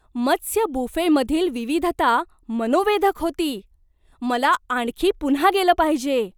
मत्स्य बुफेमधील विविधता मनोवेधक होती! मला आणखी पुन्हा गेलं पाहिजे.